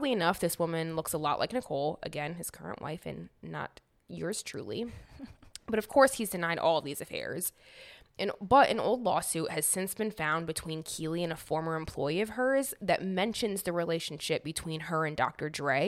enough, this woman looks a lot like Nicole, again, his current wife, and not yours truly. But of course, he's denied all these affairs. And, but an old lawsuit has since been found between Keeley and a former employee of hers that mentions the relationship between her and Dr. Dre,